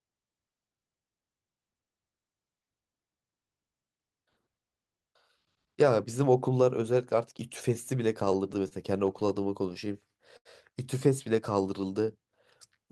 Ya bizim okullar özellikle artık İTÜFES'i bile kaldırdı mesela kendi okul adıma konuşayım. İTÜFES bile kaldırıldı.